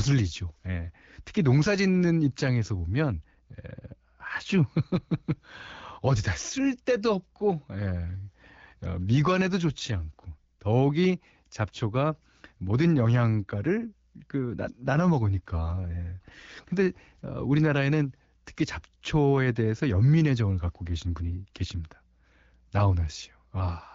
거슬리죠. 예. 특히 농사짓는 입장에서 보면 예. 아주 어디다 쓸 데도 없고 예. 어, 미관에도 좋지 않고 더욱이 잡초가 모든 영양가를 그 나, 나눠 먹으니까. 예. 근데 어, 우리나라에는 특히 잡초에 대해서 연민의 정을 갖고 계신 분이 계십니다. 나훈아씨요. 아,